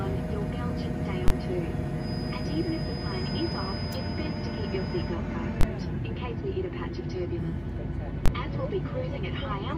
it's best to keep your seatbelt fastened in case we hit a patch of turbulence. As we'll be cruising at high